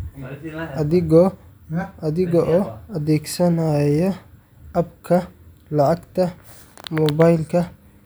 Adiga oo adeegsanaya app-ka lacagta moobaylka